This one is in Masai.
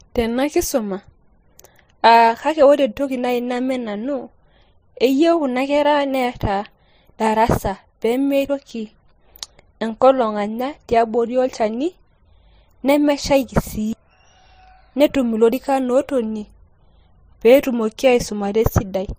tena kisuma aa wore entoki naai namen nanu eyieuu kuna kera netaa darasa pemeitoki enkolong' anya tiabori olchani nemeshaiki sii netum ilorikan otonie petumoki aisumata esidai